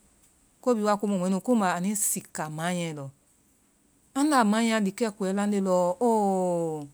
O bihi wa komu, mɔɛ nu kuuba, anui sika maanyae lɔ. Anda maanye la likɛ kuyɛ landee lɔɔ, ooooo